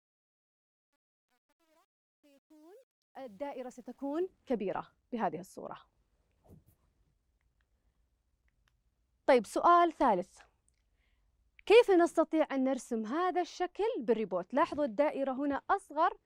والأيمن كبي... صغيرة سيكون الدائرة ستكون كبيرة بهذه الصورة طيب سؤال ثالث كيف نستطيع أن نرسم هذا الشكل بالريبوت لاحظوا الدائرة هنا أصغر